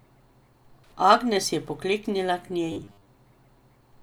Agnes je pokleknila k njej.